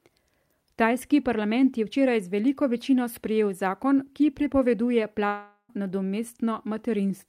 Tajski parlament je včeraj z veliko večino sprejel zakon, ki prepoveduje nadomestno materinstvo.